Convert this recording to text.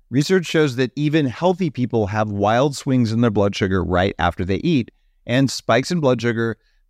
Research shows that even healthy people have wild swings in their blood sugar right after they eat, and spikes in blood sugar